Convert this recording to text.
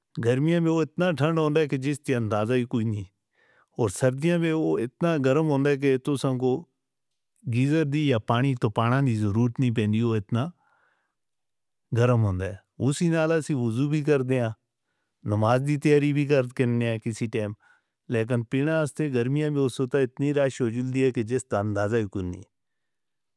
گرمیوں میں وہ اتنا تھنڈ ہوتا ہے کہ جس کے اندازہ ہی کوئی نہیں۔ اور سردیوں میں وہ اتنا گرم ہوتا ہے کہ اتو سن کو گیزر دی یا پانی تو پانا دی ضرورت نہیں پینڈی۔ وہ اتنا گرم ہوتا ہے۔ اسی نالے سے وضوح بھی کرتے ہیں۔ نماز دی تیاری بھی کرتے ہیں کسی ٹائم۔ لیکن پینے ہاستے گرمیوں میں اس وقت اتنی راش ہو جاندی ہے کہ جس کا اندازہ ہی کوئی نہیں۔